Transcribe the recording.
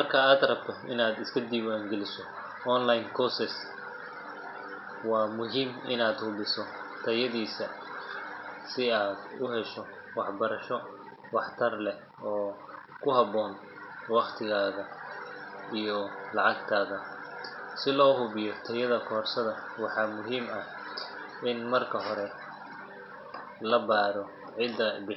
Marka aad rabto inaad iska diiwaangeliso online course, waa muhiim inaad hubiso tayadiisa si aad u hesho waxbarasho waxtar leh oo ku habboon waqtigaaga iyo lacagtaada. Si loo hubiyo tayada koorsada, waxaa muhiim ah in marka hore la baaro cidda